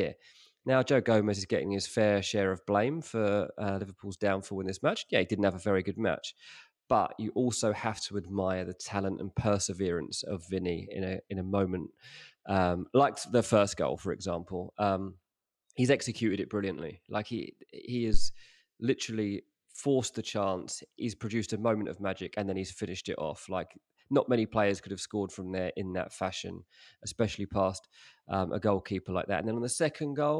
Now, Joe Gomez is getting his fair share of blame for uh, Liverpool's downfall in this match. Yeah, he didn't have a very good match, but you also have to admire the talent and perseverance of Vinny in a in a moment um, like the first goal, for example. Um, he's executed it brilliantly. Like he he has literally forced the chance. He's produced a moment of magic, and then he's finished it off. Like not many players could have scored from there in that fashion, especially past um, a goalkeeper like that. And then on the second goal,